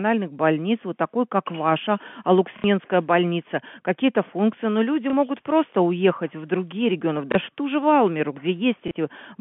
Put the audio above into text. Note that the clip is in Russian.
региональных больниц, вот такой, как ваша Алуксненская больница, какие-то функции, но люди могут просто уехать в другие регионы, даже в ту же Валмеру, где есть эти